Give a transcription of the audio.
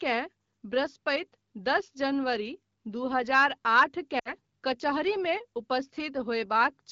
बृहस्पति दश जनवरी, दू हजार आठ केँ कचहरीमे उपस्थित होयबाक